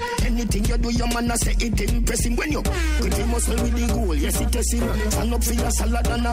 Anything you do, your man, a say it impressing. When you put him muscle with the goal, yes, it is him. Stand up for your salad and a